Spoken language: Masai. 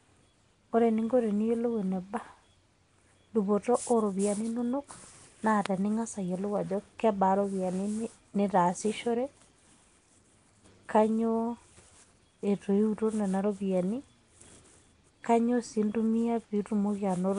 Ore eninko teniyolou eneba dupoto o ropiani inonok, naa tening'asa ayiolou ajo kebaa ropiani nitaasishore, kanyo etoiwutuo nena ropiani, kanyoo sii intumia piitumoki anoto